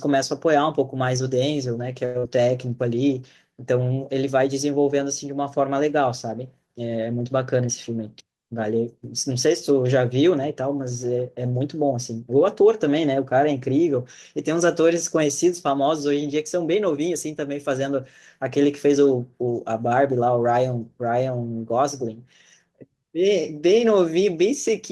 começam a apoiar um pouco mais o Denzel, né? Que é o técnico ali. Então, ele vai desenvolvendo, assim, de uma forma legal, sabe? É é muito bacana esse filme aí. Vale. Não sei se tu já viu, né, e tal, mas é, é muito bom, assim. O ator também, né? O cara é incrível. E tem uns atores conhecidos, famosos hoje em dia, que são bem novinhos, assim, também fazendo aquele que fez o, o- a Barbie lá, o Ryan, Ryan Gosling. Bem, bem novinho, bem sequinho,